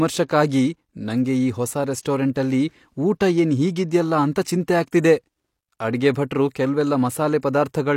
ವಿಮರ್ಶಕ ಆಗಿ, ನಂಗೆ ಈ ಹೊಸ ರೆಸ್ಟೋರೆಂಟಲ್ಲಿ ಊಟ ಏನ್ ಹೀಗಿದ್ಯಲ್ಲ ಅಂತ ಚಿಂತೆ ಆಗ್ತಿದೆ. ಅಡ್ಗೆ ಭಟ್ರು ಕೆಲ್ವೆಲ್ಲ ಮಸಾಲೆ ಪದಾರ್ಥಗಳ್ನ